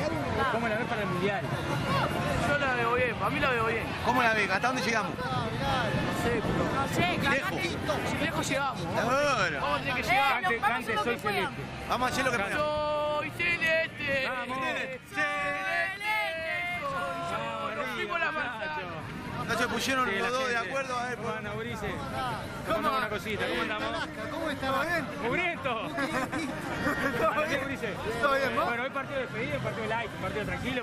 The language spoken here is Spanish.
¿Cómo la ves para el Mundial? Yo la veo bien, a mí la veo bien. ¿Cómo la ves? ¿Hasta dónde llegamos? No sé, lejos. Lejos llegamos. Vamos a tener que llegar. Vamos a hacer lo que Vamos a hacer lo que podamos. ¡Vamos! ¡Rompimos la pantalla no se pusieron los dos de acuerdo. A ver, ah, ¿Cómo? está? ¿cómo andamos? ¿Cómo está? bien? ¡Mugriento! bien, Urice? ¿Todo bien, Bueno, hoy partido despedido, partido light, partido tranquilo,